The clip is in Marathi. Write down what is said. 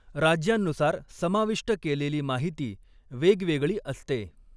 राज्यांनुसार समाविष्ट केलेली माहिती वेगवेगळी असते.